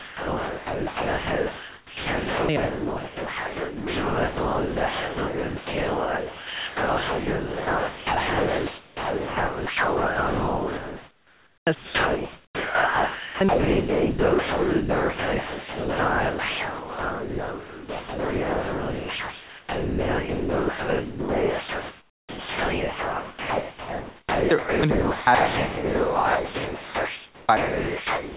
many that's and there hasn't by